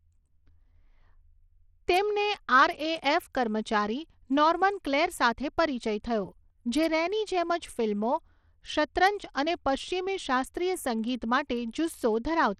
તેમને આરએએફ કર્મચારી, Norman Clare સાથે પરિચય થયો, જે રેની જેમ જ ફિલ્મો, શેતરંજ અને પશ્ચિમી શાસ્ત્રીય સંગીત માટે જુસ્સો ધરાવતા